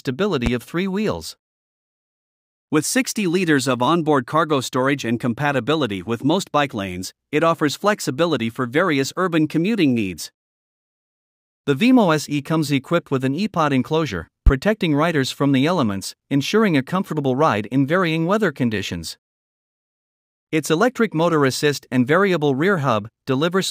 stability of three wheels. With 60 liters of onboard cargo storage and compatibility with most bike lanes, it offers flexibility for various urban commuting needs. The Vimo SE comes equipped with an ePod enclosure, protecting riders from the elements, ensuring a comfortable ride in varying weather conditions. Its electric motor assist and variable rear hub deliver